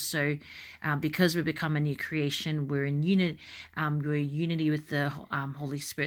also, um, because we become a new creation, we're in unit, um, we're in unity with the um, Holy Spirit.